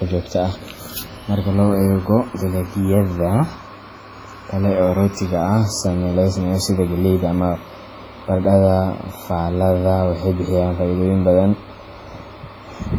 joogto ah. Marka loo eego dalagyada kale ee rootiga laga sameeyo sida galleyda ama baradhada, falaadhaha waxay bixiyaan faa’iidooyin badan,